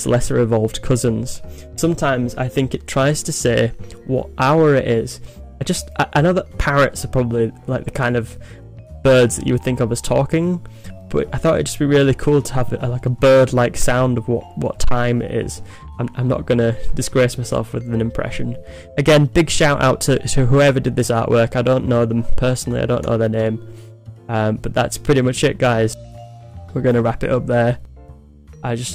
lesser evolved cousins. Sometimes I think it tries to say what hour it is. I just, I, I know that parrots are probably like the kind of birds that you would think of as talking, but I thought it'd just be really cool to have a, like a bird-like sound of what, what time it is. I'm, I'm not gonna disgrace myself with an impression. Again, big shout out to, to whoever did this artwork. I don't know them personally, I don't know their name. Um, but that's pretty much it, guys. We're going to wrap it up there. I just,